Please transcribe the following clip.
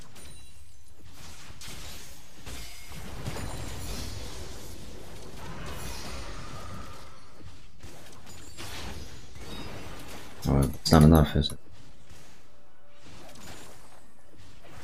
Oh, it's not enough, is it?